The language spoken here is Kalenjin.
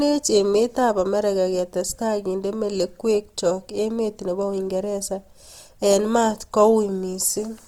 ameet Amerika ketesetai kindei melekwek chook emeet nepoo uingeresa eng maat koot mising